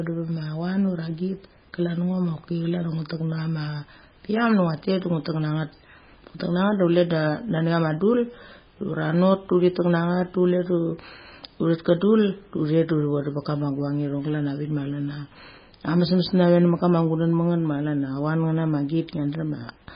voadem bama uan ura git. Klan ngo ma choki chlan a ngu tek nach ama picham ngo tek de ngu tek na nget, ngu tek na nget de chulede nani chama dul ura not de uthi tek na nget du chule du uthet ka dul gu uthet de uthi vondam pekama guchang ithong klan a vik ma chlan ia amesmes naveneva kamo gungnmet ma chlan a uan necha ma git ngia drem a